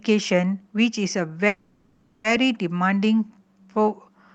education which is a very demanding